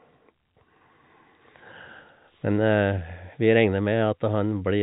Men vi regner med at han blir